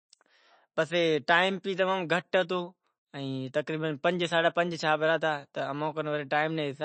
بوٹ